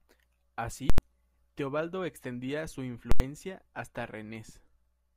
Así, Teobaldo extendía su influencia hasta Rennes.